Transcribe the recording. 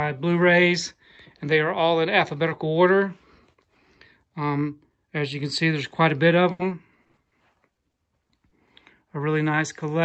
Blu-rays, and they are all in alphabetical order. Um, as you can see, there's quite a bit of them a really nice collection.